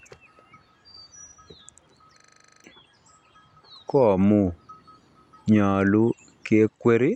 ko amunnyolu kekwer